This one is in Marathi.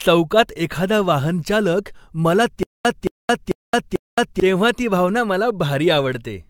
चौकात एखादा वाहनचालक मला तेव्हा ती भावना मला भारी आवडते.